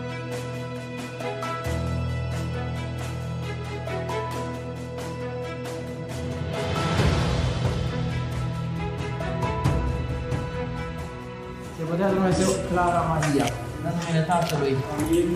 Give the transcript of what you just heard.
Bunătatea Lui Dumnezeu Clara Maria. În numele Tatălui.